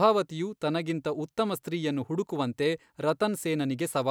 ಪ್ರಭಾವತಿಯು ತನಗಿಂತ ಉತ್ತಮ ಸ್ತ್ರೀಯನ್ನು ಹುಡುಕುವಂತೆ ರತನ್ ಸೇನನಿಗೆ ಸವಾಲು